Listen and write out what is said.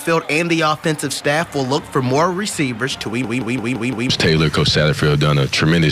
and the offensive staff will look for more receivers to Coach Taylor, Coach Satterfield done a tremendous